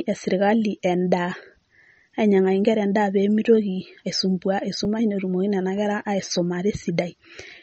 esirkali endaa ainyiang'aki inkera endaa pemitoki aisumbua esumash netumoki nana kera aisumata esidai